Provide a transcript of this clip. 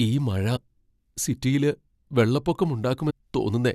ഈ മഴ സിറ്റിയില് വെള്ളപ്പൊക്കമുണ്ടാക്കുമെന്നാ തോന്നുന്നെ.